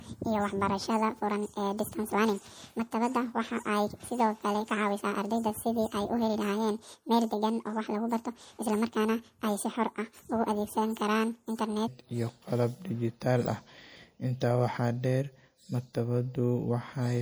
iyo wax barashada furan ee distance learning maktabada waxa ay sidhokale kacawisa ardayda sidhi ay u heli lahayen Mel dagan oo wax lagubarto. isla markana ay si xoor ah ugu adegsan Karan internet iyo qalab digital ah. Inta waxa deer maktabaddu waxay